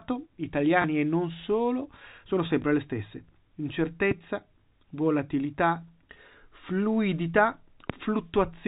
italiani e non solo, sono sempre le stesse. Incertezza, volatilità, fluidità, fluttuazioni,